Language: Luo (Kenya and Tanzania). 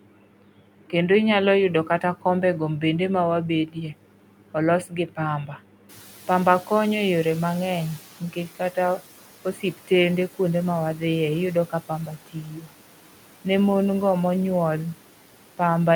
Kendo inyalo yudo ni kata kombe go bende mawabedie, olos gi pamba. Pamba konyo e yore mang'eny, nikech kata osiptende kwonde ma wadhie iyudo ka pamba tiyo. Ne mon go manyuol pamba